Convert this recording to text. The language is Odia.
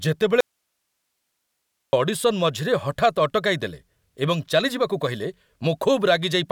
ଯେତେବେଳେ ଅଡ଼ିସନ୍ ମଝିରେ ହଠାତ୍ ଅଟକାଇଦେଲେ ଏବଂ ଚାଲିଯିବାକୁ କହିଲେ, ମୁଁ ଖୁବ୍ ରାଗିଯାଇ